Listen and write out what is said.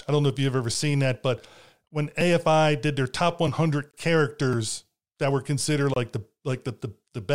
I don't know if you've ever seen that, but when AFI did their top 100 characters that were considered like the like the, the, the